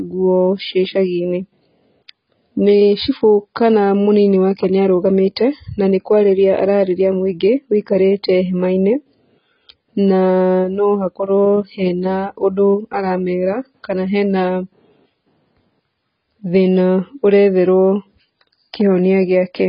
nguo cia icagi-inĩ. Nĩ cibũ kana mũnini wake nĩarũgamĩte na nĩkwarĩria ararĩria mũingĩ wĩikarĩte hema-inĩ, na nohakorwo hena ũndũ aramera, kana hena thĩna ũretherwo kĩhonia gĩake.